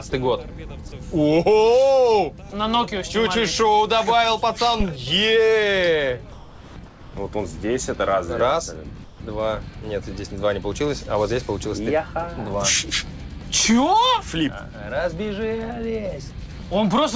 год. О! На Nokia Чуть-чуть шоу добавил, пацан. е Вот он здесь, это раз. Раз, два. Нет, здесь два не получилось, а вот здесь получилось три. Два. Чё? Флип. А, разбежались. Он просто